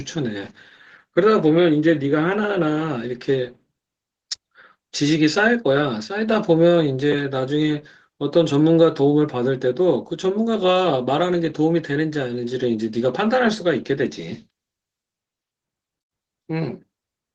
추천해. 그러다 보면 이제 네가 하나하나 이렇게 지식이 쌓일 거야. 쌓이다 보면 이제 나중에 어떤 전문가 도움을 받을 때도 그 전문가가 말하는 게 도움이 되는지 아닌지를 이제 네가 판단할 수가 있게 되지. 응,